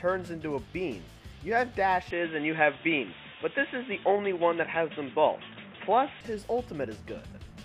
turns into a beam. You have dashes and you have beams, but this is the only one that has them both. Plus, his ultimate is good.